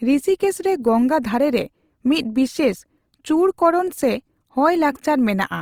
ᱨᱤᱥᱤᱠᱮᱥ ᱨᱮ ᱜᱚᱝᱜᱟ ᱫᱷᱟᱨᱮ ᱨᱮ ᱢᱤᱫ ᱵᱤᱥᱮᱥ ᱪᱩᱲᱠᱚᱨᱚᱱ ᱥᱮ ᱦᱚᱭᱚ ᱞᱟᱠᱪᱟᱨ ᱢᱮᱱᱟᱜᱼᱟ